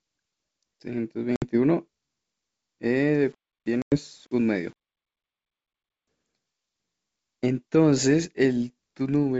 321. Eh, tienes un medio. Entonces el tu número